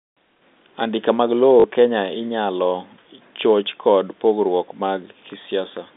andika mag lowo Kenya inyalo choch kod pogruok mag kisiasa